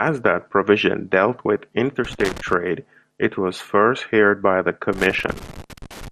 As that provision dealt with interstate trade, it was first heard by the Commission.